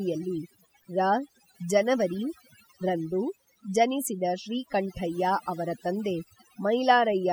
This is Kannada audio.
ಹಳ್ಳಿಯಲ್ಲಿ ರ ಜನವರಿ ರಂದು ಜನಿಸಿದ ಶ್ರೀಕಂಠಯ್ಯ ಅವರ ತಂದೆ ಮೈಲಾರಯ್ಯ